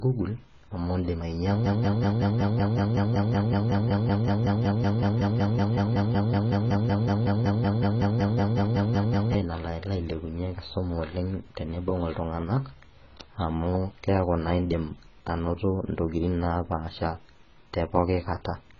google amu indim ainyangu nalo ailepunye enkisuma oleng tenibung ltunganak amu keaku na indim ainoto ntokitin napaasha tepoki kata.